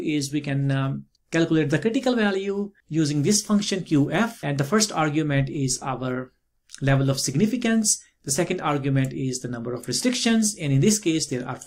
is we can um, calculate the critical value using this function qf and the first argument is our level of significance the second argument is the number of restrictions and in this case there are